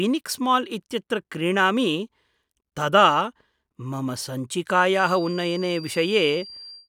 Phoenix mall इत्यत्र क्रीणामि तदा मम सञ्चिकायाः उन्नयने विषये